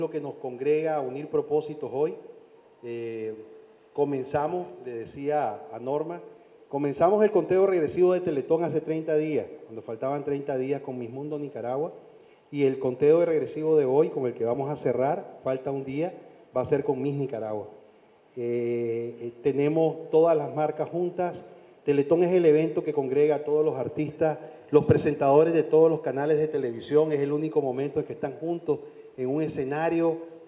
lo que nos congrega a unir propósitos hoy. comenzamos, le decía a Norma, comenzamos el conteo regresivo de Teletón hace 30 días, cuando faltaban 30 días con Mis Mundo Nicaragua, y el conteo regresivo de hoy, con el que vamos a cerrar, falta un día, va a ser con Mis Nicaragua. Eh, eh, tenemos todas las marcas juntas. Teletón es el evento que congrega a todos los artistas, los presentadores de todos los canales de televisión. Es el único momento en que están juntos en un escenario